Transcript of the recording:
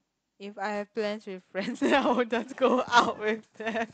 if I have plans with friends then I will just go out with them